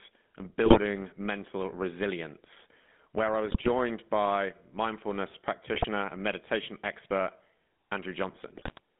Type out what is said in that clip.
and building mental resilience, where I was joined by mindfulness practitioner and meditation expert Andrew Johnson.